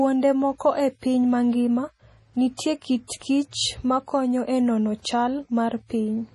Kuonde moko e piny mangima, nitie kit kichma konyo e nono chal mar piny.